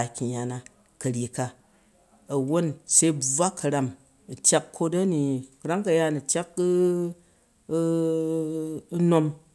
kyungyak a̱ ka̱ryi ka, a̱won se a̱ buruk ka̱ram, a̱ tyak ko da̱ni, ka̱ram ka̱yaan a̱ nu tyak nnom